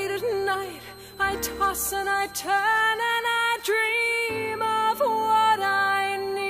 at night I toss and I turn and I dream for